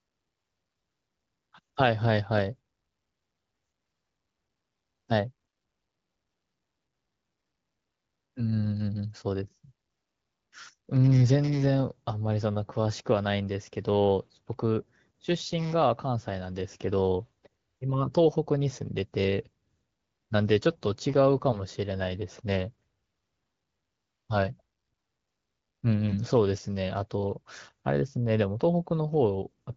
はい はいはいはい。はい。うん、うんうんそうです。うん、全然あんまりそんな詳しくはないんですけど、僕、出身が関西なんですけど、今、東北に住んでて、なんでちょっと違うかもしれないですね。はい。うんうん、そうですね。あと、あれですね、でも東北の方、やっ